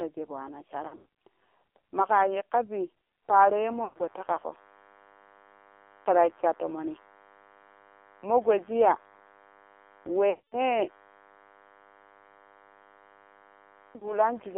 she po ana saram maka yikka bi paro ye mongbe tekaƙo kera sha tomoni mo goji ya wene ɗolan